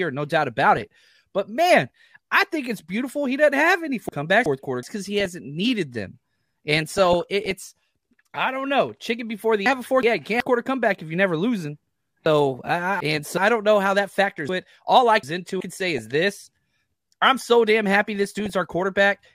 year, no doubt about it. But man, I think it's beautiful. He doesn't have any fourth quarter comebacks because he hasn't needed them. And so it, it's, I don't know, chicken before the egg. Can't have a fourth quarter comeback if you're never losing. And so I, I don't know how that factors into it. All I can say is this I'm so damn happy this dude's our quarterback.